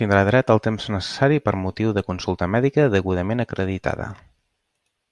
tindrà dret al temps necessari per motiu de consulta mèdica degudament acreditada.